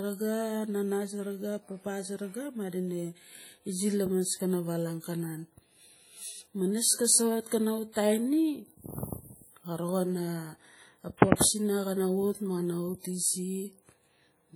surugu nana surugu papa surugu madina izi lamaskana avaal angkanan. Maah niis ka soxot kana wut tain ni ka roxing a popsina kana wut ma kana wut izi